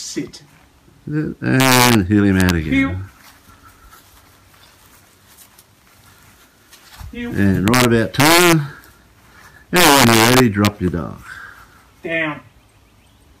sit. And heel him out again. And right about turn. And when you're ready, drop your dog. Down.